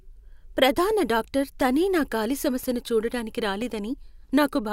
ప్రధాన డాక్టర్ తనే నా కాలి సమస్యని చూడటానికి రాలేదని నాకు